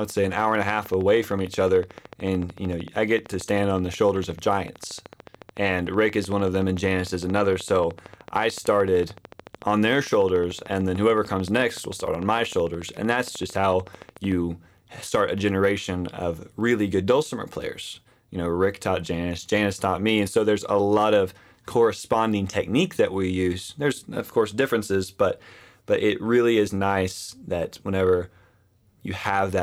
would say an hour and a half away from each other, and you know I get to stand on the shoulders of giants, and Rick is one of them, and Janice is another. So I started on their shoulders, and then whoever comes next will start on my shoulders. And that's just how you start a generation of really good dulcimer players. You know, Rick taught Janice, Janice taught me. And so there's a lot of corresponding technique that we use. There's, of course, differences, but but it really is nice that whenever you have